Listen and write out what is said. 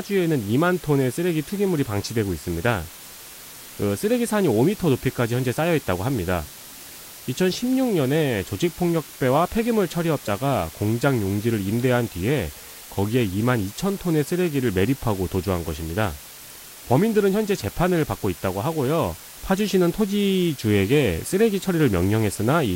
파주에는 2만 톤의 쓰레기 투기물이 방치되고 있습니다. 그 쓰레기 산이 5미터 높이까지 현재 쌓여 있다고 합니다. 2016년에 조직폭력배와 폐기물 처리업자가 공장 용지를 임대한 뒤에 거기에 2만 2천 톤의 쓰레기를 매립하고 도주한 것입니다. 범인들은 현재 재판을 받고 있다고 하고요. 파주시는 토지주에게 쓰레기 처리를 명령했으나 이